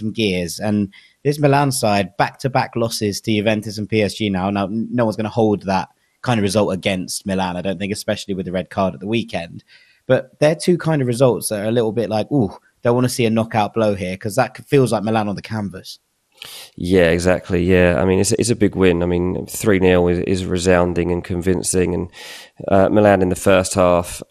some gears. And this Milan side, back to back losses to Juventus and PSG now. Now, no one's going to hold that kind of result against Milan, I don't think, especially with the red card at the weekend. But they're two kind of results that are a little bit like, oh, they want to see a knockout blow here because that feels like Milan on the canvas. Yeah, exactly. Yeah, I mean, it's, it's a big win. I mean, 3 0 is, is, resounding and convincing. And uh, Milan in the first half,